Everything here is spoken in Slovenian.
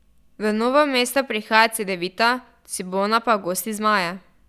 V Novo mesto prihaja Cedevita, Cibona pa gosti zmaje.